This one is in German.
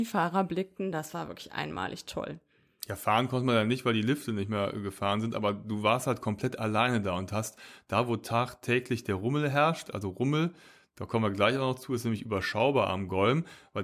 Skifahrer blickten. Das war wirklich einmalig toll ja, fahren konnte man ja nicht, weil die Lifte nicht mehr gefahren sind, aber du warst halt komplett alleine da und hast da, wo tagtäglich der Rummel herrscht, also Rummel, da kommen wir gleich auch noch zu, ist nämlich überschaubar am Golm, weil